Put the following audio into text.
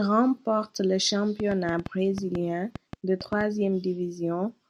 remporte le championnat brésilien de troisième division